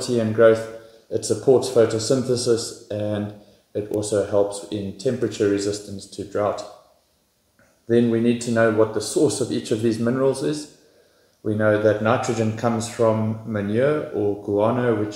and growth. It supports photosynthesis and it also helps in temperature resistance to drought. Then we need to know what the source of each of these minerals is. We know that nitrogen comes from manure or guano, which